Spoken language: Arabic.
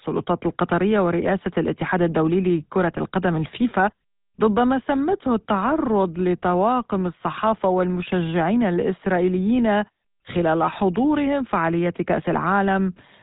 السلطات القطريه ورئاسه الاتحاد الدولي لكره القدم الفيفا ضد ما سمته التعرض لطواقم الصحافه والمشجعين الاسرائيليين خلال حضورهم فعاليه كاس العالم